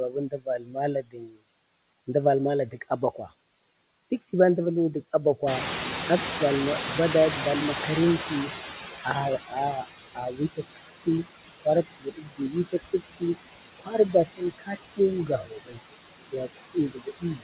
ʒmda valma də abakwa, akchi val ma, badayak valma karinchi witatkwəkchi, kwari akchi da dəbdi i witalkəkchi. kwari daten kachimau gawa bai, əmda gadi